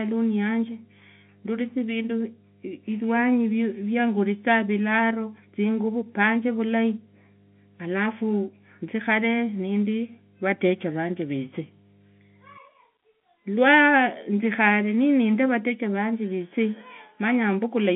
isaluni yanje, ndurize vindu ilwanyi, vianguliza, viralo, zinguvu, mbanje, alafu nzikharee nindi vateja vanje vize, lwanzikhare nininda vateja vanje vizee mayambukhala